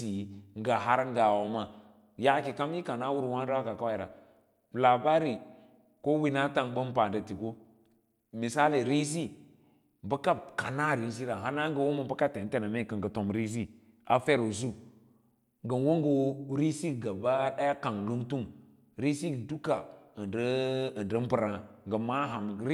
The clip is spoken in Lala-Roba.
siyi ngasva har ngawa maa yaake kam yo kanaa urwǎǎɗo a hamba kawai ra, ga labarí ko wǐňa tang bəng pa nɗə tik misali risi bəka kanaa risi ra har ngə wo ma bəka tentea mee kə ngī tor əksi a fer usu ur risiswa gaba kang lung tang risi duka ə ndə mbərǎǎ ngə mǎǎ ham